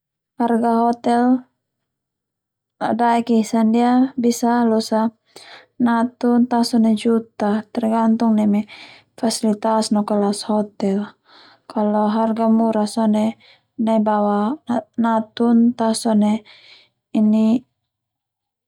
Harga hotel ladaek esa ndia bisa losa natun ta sone juta tergantung neme fasilitas no kelas hotel a kalo harga murah sone nai bawah natun ta sone ini